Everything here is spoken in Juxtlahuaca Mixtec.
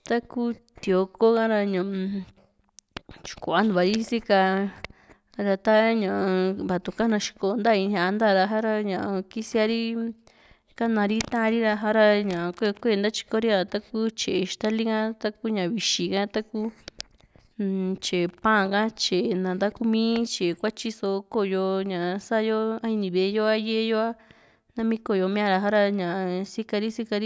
taku tio´ko ha´ra ñaa-m kuantua ri sika sa´ra ta ñaa vatu kana xiko nta in ña´a nta sa´ra ña kisiari kana ri ta´an ri ra ña kue kue ntatyikori ña taku tyee ixtali ka taku ña vivi ha taku un tye´e pan´ka tye´e nta ntakummi tye kuatyi so ko´yo ña sa´yo a ini ve´e yo a ye´e yo a nami koyomia ra ña sikari sikari